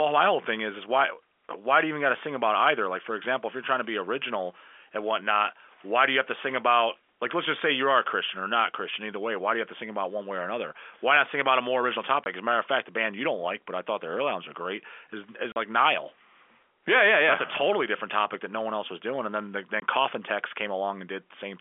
well, my whole thing is is why why do you even got to sing about either? Like for example, if you're trying to be original and whatnot, why do you have to sing about like, let's just say you are a Christian or not Christian. Either way, why do you have to sing about one way or another? Why not sing about a more original topic? As a matter of fact, the band you don't like, but I thought their early albums were great, is is like Nile. Yeah, yeah, yeah. That's a totally different topic that no one else was doing. And then the, then Coffin Text came along and did the same